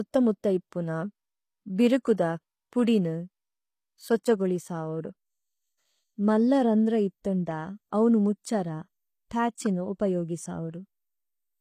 സുത്തമുത്തെയിപ്പുന ബിരുകുദ പുഡിനു സുവച്ചഗൊളിസാവഡു। മല്ല രംദ്രയിത്തെംഡ ആവുനു മുച്ചര പേചിനു ഉപയോഗിസാവഡു।